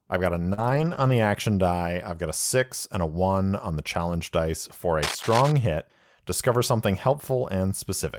I've got a 9 on the action die, I've got a 6 and a 1 on the challenge dice for a strong hit. Discover something helpful and specific.